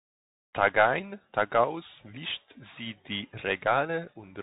Tagein tagaus wischt sie die Regale und